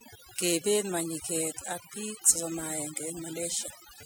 Kebeet mayinkeet ak biik 31 en Malaysia